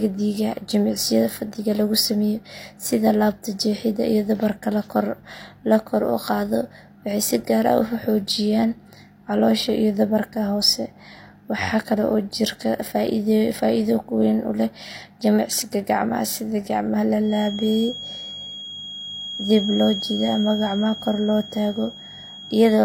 dhiigga. Jimicsiyada fadhiga lagu sameeyo sida laabto jeexidda iyo dhabarka la kor u qaado waxay si gaar ah u xoojiyaan caloosha iyo dhabarka hoose. Waxaa kale oo jirka faa’iido weyn u leh jimicsiga gacmaha sida gacmaha la laabayee dib loo jiido ama gacmaha kor loo taago iyadoo